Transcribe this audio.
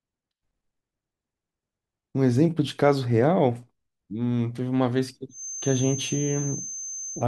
Um exemplo de caso real, hum, teve uma vez que, que a gente lá